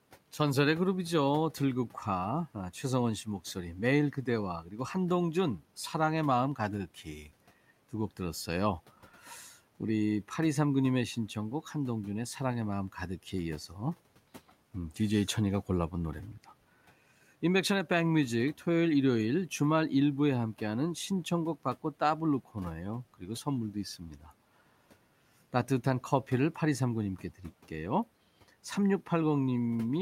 전설의 그룹이죠. 들국화, 아, 최성원 씨 목소리, 매일 그대와, 그리고 한동준, 사랑의 마음 가득히 두 곡 들었어요. 우리 8239님의 신청곡 한동준의 사랑의 마음 가득히 이어서 음, DJ 천이가 골라본 노래입니다. 인백션의 백뮤직 토요일 일요일 주말 일부에 함께하는 신청곡 받고 따블루 코너예요. 그리고 선물도 있습니다. 따뜻한 커피를 8239님께 드릴게요. 3680님이